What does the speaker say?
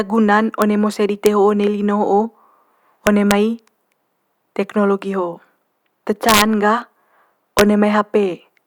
guna'n one mose dite ho one lino ho one mai tekhnologi ho'o. Te ca'n gah one mai hape,